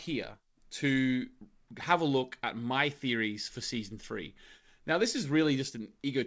here to have a look at my theories for season three. Now, this is really just an